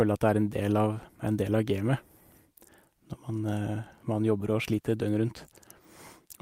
føler at det er en del av en del av gamet når man man jobber og sliter døgnet rundt,